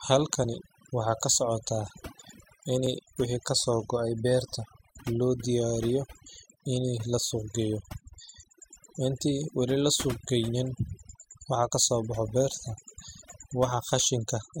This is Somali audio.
Halkani waxaa ka socotaa inay wihi ka soo go'ey beerta, loo diyaariyo inay la suuq geyo. Intii weli la suuq gaynin, waxaa ka soo baxo beerta. Waxaa khashinka